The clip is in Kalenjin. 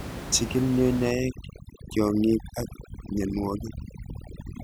Chikil nyonyoek, tyongiik ak myanwookik